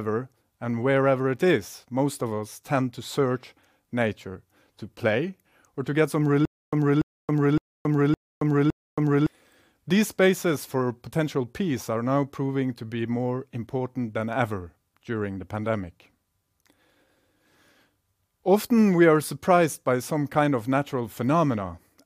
and wherever it is, most of us tend to search nature to play or to get some relief, These spaces for potential peace are now proving to be more important than ever during the pandemic. Often we are surprised by some kind of natural phenomena